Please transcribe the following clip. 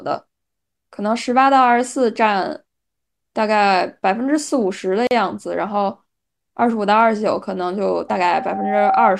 的，可能十八到二十四占大概百分之四五十的样子，然后二十五到二十九可能就大概百分之二